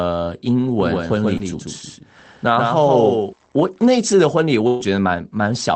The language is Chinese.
呃英文婚礼主持。然后我那次的婚礼，我也觉得蛮蛮小